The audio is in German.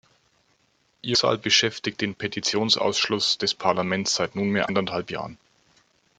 Ihr Schicksal beschäftigt den Petitionsausschuss des Parlaments seit nunmehr anderthalb Jahren.